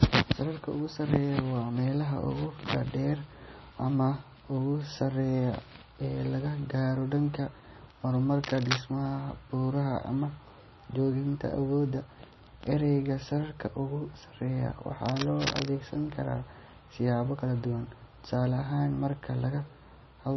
Sararka ugu sarreeya waa meelaha ugu dhaadheer ama ugu sareeya ee laga gaaro dhanka horumarka, dhismaha, buuraha, ama jagooyinka awoodda. Ereyga “sararka ugu sarreeya” waxaa loo adeegsan karaa siyaabo kala duwan, tusaale ahaan marka laga